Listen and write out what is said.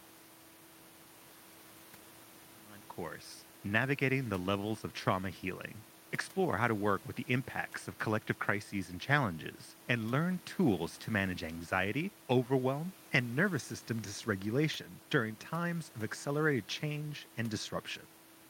upcoming six session live online course, Navigating the Levels of Trauma Healing. Explore how to work with the impacts of collective crises and challenges, and learn tools to manage anxiety, overwhelm, and nervous system dysregulation during times of accelerated change and disruption.